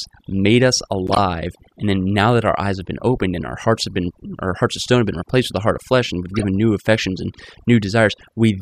made us alive, and then now that our eyes have been opened and our hearts have been our hearts of stone have been replaced with a heart of flesh and we've given new affections and new desires, we